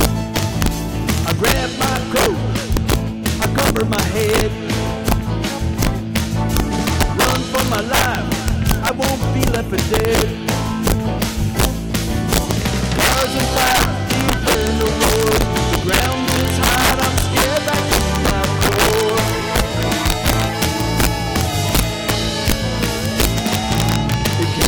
I grab my coat, I cover my head. Run for my life, I won't be left for dead. Cars and fire.